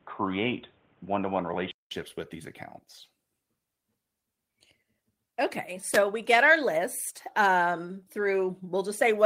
create one to one relationships with these accounts. Okay, so we get our list um, through, we'll just say